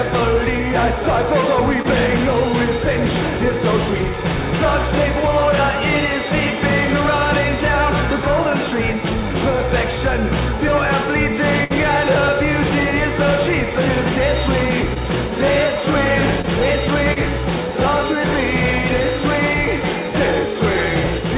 can't